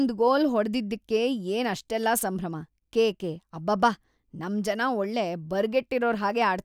ಗೋಲ್ ಹೊಡ್ದಿದ್ದಿಕ್ಕೇ ಏನ್‌ ಅಷ್ಟೆಲ್ಲ ಸಂಭ್ರಮ, ಕೇಕೆ, ಅಬ್ಬಬ್ಬಾ ನಮ್‌ ಜನ ಒಳ್ಳೆ ಬರ್ಗೆಟ್ಟಿರೋರ್‌ ಹಾಗೆ